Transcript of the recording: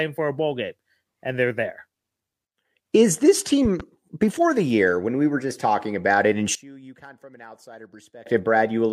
playing for a bowl game, and they're there. Is this team before the year when we were just talking about it and Shu, you kind of from an outsider perspective, Brad, you a